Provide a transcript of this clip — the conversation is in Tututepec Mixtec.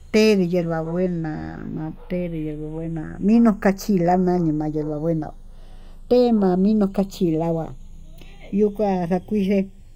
té de iherva buená ma té de hierva buena mino kachilana nde hierva buena té ma'a vino kastilá kuá yuu kuá kakuixhé.